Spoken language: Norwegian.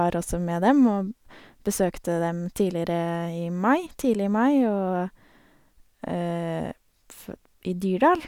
var også med dem og besøkte dem tidligere i mai tidlig i mai og pfå i Dyrdal.